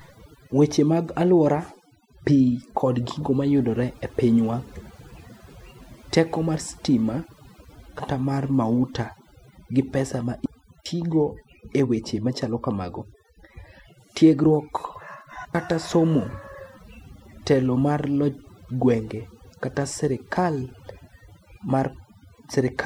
Weche mag alwora, pi kod gigo mayudore e pinywa, teko mar stima kata mar mauta ,gi pesa ma tigo e weche machalo kamago. Tiegruok kata somo, telo mar loch gwenge kata sirikal